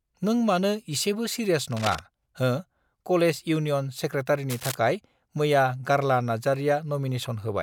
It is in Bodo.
नों मानो एसेबो सिरियास नङा हो कलेज इउनियन सेक्रेटारिनि थाखाय मैया गार्ला नार्जारिया नमिनेसन होबाय